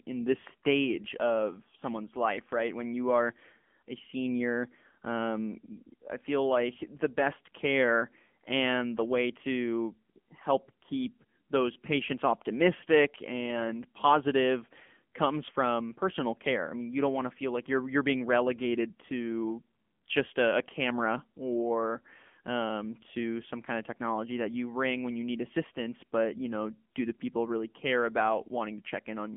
in this stage of someone's life, right? When you are a senior, um, I feel like the best care and the way to help keep those patients optimistic and positive comes from personal care. I mean, you don't want to feel like you're you're being relegated to just a, a camera or um, to some kind of technology that you ring when you need assistance, but you know, do the people really care about wanting to check in on